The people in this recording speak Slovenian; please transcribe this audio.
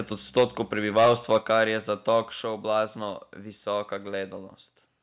odstotkov prebivalstva, kar je za tokšov blazno visoka gledanost.